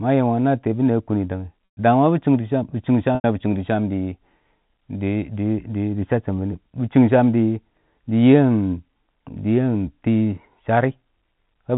ma yɪm wngɪn, ɪng tɛbʊniyɛ a kʊntɪ dangɛ dang wɔ bɪ shɪng sham, na bɪ shɪng dʊ sham dɪ shashɪm bɪ nɪ, bɪ shɪng sham dɪ yiyən tɪ sharɪ, ka